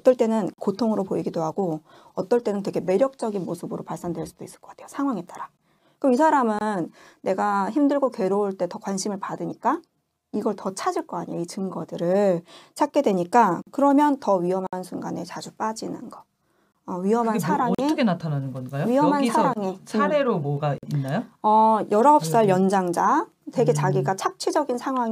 어떨 때는 고통으로 보이기도 하고 어떨 때는 되게 매력적인 모습으로 발산될 수도 있을 것 같아요. 상황에 따라. 그럼 이 사람은 내가 힘들고 괴로울 때 더 관심을 받으니까 이걸 더 찾을 거 아니에요. 이 증거들을 찾게 되니까 그러면 더 위험한 순간에 자주 빠지는 거. 어, 위험한 뭐 사랑에 어떻게 나타나는 건가요? 위험한 사랑에 사례로 음. 뭐가 있나요? 어, 19살 음. 연장자 되게 음. 자기가 착취적인 상황에